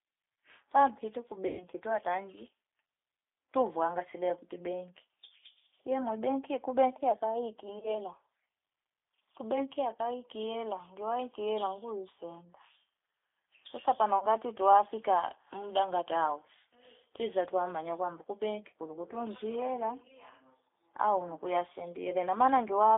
Kwa mkitu kubengi tuwa tanji, tuvu wangasilea kutibengi. Kie mwibengi, kubengi ya kai kiela. Kubengi ya kai kiela, njua kiela, njua yusenda. Kusa panongati tuwa afika mudangata au. Tuwiza tuwa manyagwambu kubengi, kulugutua njiela, au njua yasendia. Ndena mana